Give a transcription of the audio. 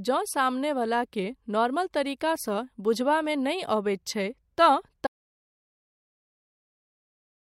जँ सामने वलाकेँ नॉर्मल तरीकासँ बुझबामे नहि अबैत छै तँ